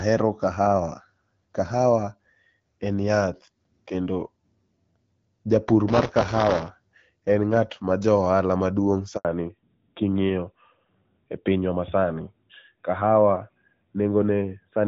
ahero kahawa. Kahawa en yath kendo japur mar kahawa en ng'at ma johala maduong' sani king'iyo e pinywa masani, kahawa nengone sani